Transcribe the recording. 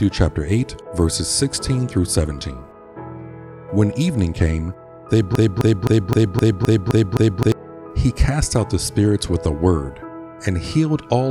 chapter 8, verses 16 through 17. When evening came, they brought He cast out the spirits with a word, and healed all